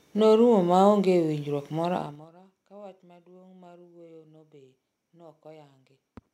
Norumo maonge winjruok moro amora ka wach maduong' mar wuoyo no be nokoyangi